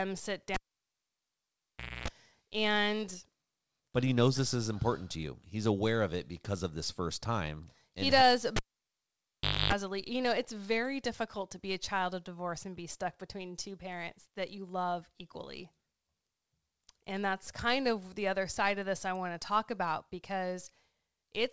them sit and but he knows this is important to you he's aware of it because of this first time he does has a le- you know it's very difficult to be a child of divorce and be stuck between two parents that you love equally and that's kind of the other side of this I want to talk about because it's